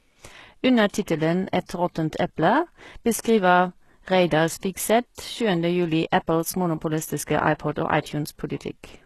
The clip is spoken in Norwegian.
Under tittelen «Et råttent eple» beskriver Reidar Spigseth 7. juli Apples monopolistiske iPod- og iTunes-politikk.